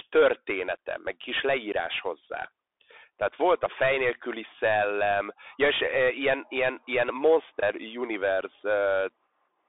története, meg kis leírás hozzá. Tehát volt a fej nélküli szellem, ja, és e, ilyen, ilyen, ilyen Monster Universe e,